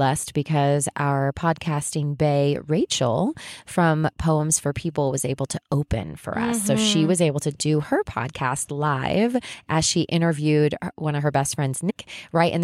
blessed because our podcasting bay, Rachel from Poems for People, was able to open for us. Mm-hmm. So she mm-hmm. was able to do her podcast live as she interviewed one of her best friends, Nick, right in